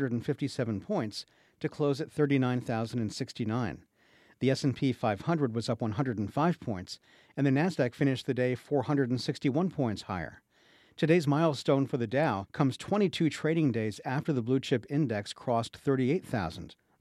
457 points to close at 39,069. The S&P 500 was up 105 points, and the Nasdaq finished the day 461 points higher. Today's milestone for the Dow comes 22 trading days after the blue chip index crossed 38,000.